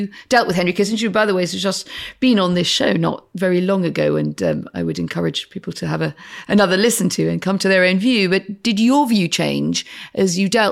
dealt with Henry Kissinger, who, by the way, has just been on this show not very long ago? And um, I would encourage people to have a, another listen to and come to their own view. But did your view change as you dealt